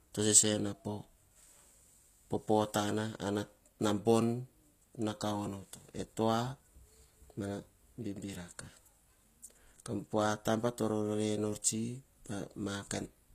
abon nao kah onoto. Eh tua mana bibiraka mataba to rorore nor tsi. Pah ma bon buar veri bon, bibiraka tsa daoh to sese na popota. Nano voava sopo voaveni poh kain taim pah bon, oyia rovaka tsisivi nor tsuk ataba rororena pah bon.